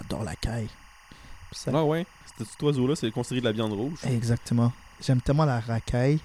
J'adore la caille. Ah ouais, cet oiseau-là, c'est considéré de la viande rouge. Exactement. J'aime tellement la racaille